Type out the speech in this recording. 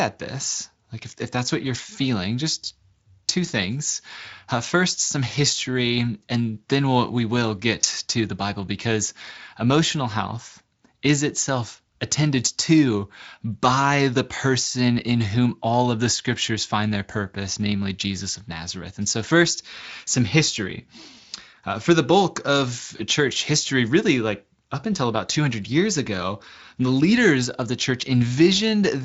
at this, like if, if that's what you're feeling, just two things. Uh, first, some history, and then we'll, we will get to the Bible because emotional health is itself attended to by the person in whom all of the scriptures find their purpose, namely Jesus of Nazareth. And so, first, some history. Uh, for the bulk of church history, really like up until about 200 years ago, the leaders of the church envisioned